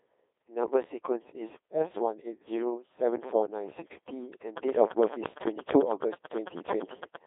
number sequence is S one eight zero seven four nine six T and date of birth is twenty two August twenty twenty